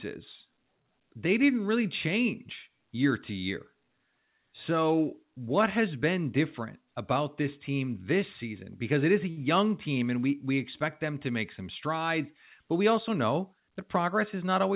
pieces they didn't really change year to year. So what has been different about this team this season? Because it is a young team and we we expect them to make some strides, but we also know that progress is not always